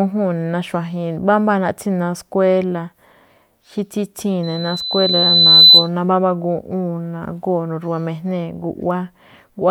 mújúu̱n ná xuajen, mbámbáa naꞌtsín ná skuéla̱. Xí tsítsíi̱n ne̱ ná skuéla̱ rá. Nagoo mbámbá guꞌwúu̱n nagóo̱ nu̱ru̱wa mijnée̱ guꞌwáá, guꞌwá